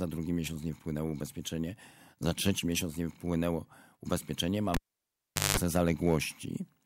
za drugi miesiąc nie wpłynęło ubezpieczenie, za trzeci miesiąc nie wpłynęło ubezpieczenie. Mamy zaległości